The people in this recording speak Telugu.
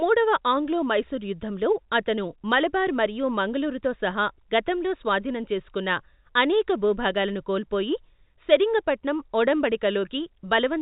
మూడవ ఆంగ్లో మైసూర్ యుద్ధంలో, అతను మలబార్ మరియు మంగుళూరుతో సహా గతంలో స్వాధీనం చేసుకున్న అనేక భూభాగాలను కోల్పోయి, సెరింగపట్నం ఒడంబడికలోకి బలవంతం